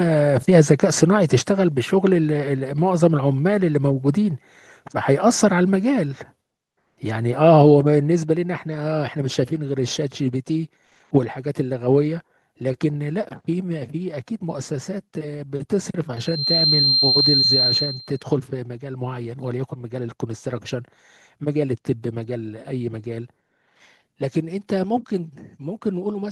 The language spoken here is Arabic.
فيها ذكاء صناعي تشتغل بشغل ال- ال- معظم العمال اللي موجودين فهيأثر على المجال يعني اه هو بالنسبه لنا احنا آه احنا مش شايفين غير الشات جي بي تي والحاجات اللغويه لكن لا في في اكيد مؤسسات آه، بتصرف عشان تعمل موديلز عشان تدخل في مجال معين وليكن مجال الكونستراكشن مجال الطب مجال اي مجال لكن انت ممكن ممكن نقوله